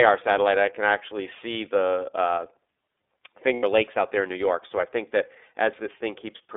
IR satellite, I can actually see the uh, Finger Lakes out there in New York. So I think that as this thing keeps